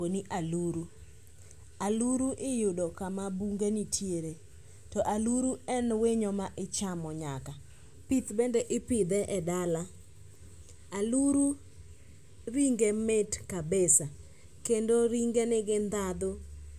ni aluru. Aluru iyudo kama bunge nitiere to aluru en winyo ma ichamo nyaka pith bende ipidhe e dala. Aluru ringe mit kabisa kendo ringe nigi ndhadhu